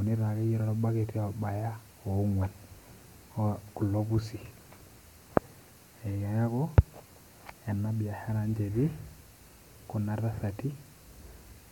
taa akeyie torbaketi ora ogwan kulo pusi ,neeku ena biashara ninche etii Kuna tasati